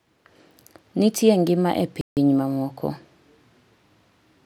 nitie ngima e piny mamoko